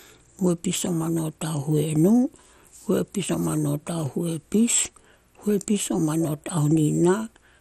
huepis o manot ao huenu, huepis o manot ao huepis, huepis o manot ao nina,